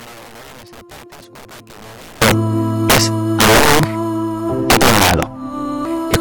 es amor ignorado. Y